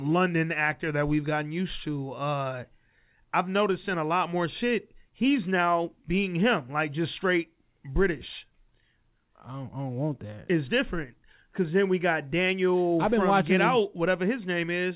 London actor that we've gotten used to, uh, I've noticed in a lot more shit. He's now being him, like just straight British. I don't, I don't want that. It's different. Cause then we got Daniel I've been watching Get Out, whatever his name is.